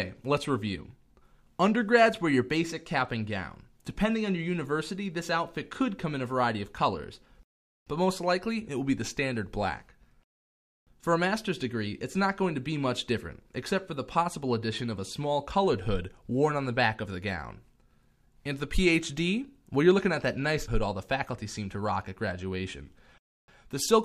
let's review. Undergrads wear your basic cap and gown. Depending on your university, this outfit could come in a variety of colors, but most likely it will be the standard black. For a master's degree, it's not going to be much different, except for the possible addition of a small colored hood worn on the back of the gown. And the PhD? Well, you're looking at that nice hood all the faculty seem to rock at graduation. The silk